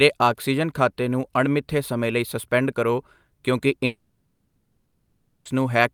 ਮੇਰੇ ਆਕਸੀਜਨ ਖਾਤੇ ਨੂੰ ਅਣਮਿੱਥੇ ਸਮੇਂ ਲਈ ਸਸਪੈਂਡ ਕਰੋ ਕਿਉਂਕਿ ਇਸ ਨੂੰ ਹੈਕ